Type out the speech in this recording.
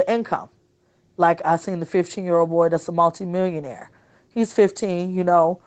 income like i seen the 15 year old boy that's a multimillionaire he's 15, you know.